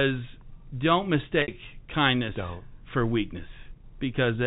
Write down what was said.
don't mistake kindness don't. for weakness because